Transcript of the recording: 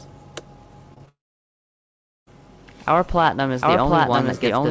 Our Platinum is the only one that gets this